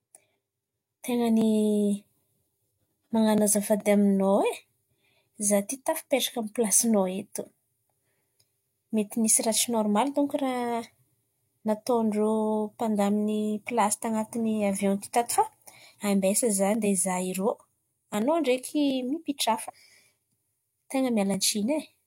ten̈a ny man̈ano azafady aminao e, izaho ity tafipetraka amin'ny plasinao eto. Mety misy ràha tsy nôrmaly dônko nataon-drô mpandaminy plasy tanaty avion ity tato fa ambesa izaho hizàha irô. Anao ndraiky mipitràha ten̈a miala-tsin̈y.